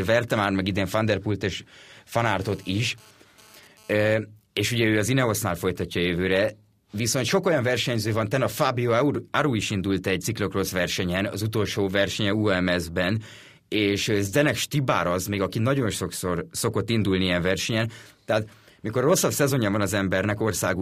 verte már meg idén Vanderpoolt és fanártot is, e, és ugye ő az Ineosnál folytatja jövőre, Viszont sok olyan versenyző van, ten a Fabio Aru is indult egy ciklokrossz versenyen, az utolsó versenye UMS-ben, és Zdenek Stibár az még, aki nagyon sokszor szokott indulni ilyen versenyen, tehát mikor rosszabb szezonja van az embernek országúton,